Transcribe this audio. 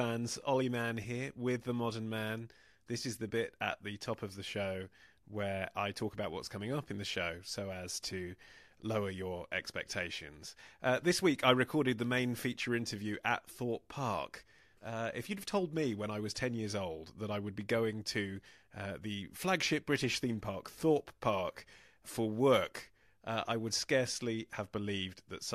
fans. Olly Mann here with The Modern Mann. This is the bit at the top of the show where I talk about what's coming up in the show so as to lower your expectations. Uh, this week, I recorded the main feature interview at Thorpe Park. Uh, if you'd have told me when I was 10 years old that I would be going to uh, the flagship British theme park, Thorpe Park, for work, uh, I would scarcely have believed that